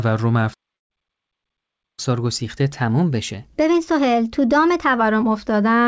تورم افسار گسیخته تموم بشه؟ ببین سهل تو دام تورم افتادن